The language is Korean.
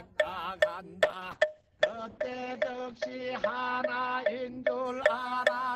착각한다. 그때 즉시 하나인 줄